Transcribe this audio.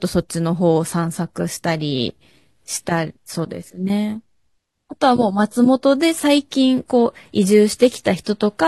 とそっちの方を散策したりしたそうですね。あとはもう松本で最近こう移住してきた人とか、